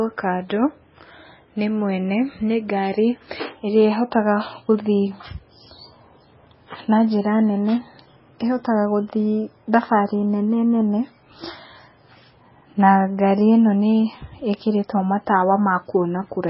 kando nĩ mwene nĩ ngari ĩrĩa ĩhotaga gũthiĩ na njĩra nene. Ihotaga gũthiĩ thabarĩ nene nene na ngari ĩno nĩĩkĩrĩtwo matawa makwona